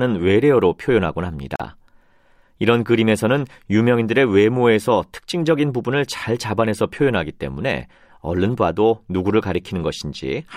외래어로 표현하곤 합니다. 이런 그림에서는 유명인들의 외모에서 특징적인 부분을 잘 잡아내서 표현하기 때문에 얼른 봐도 누구를 가리키는 것인지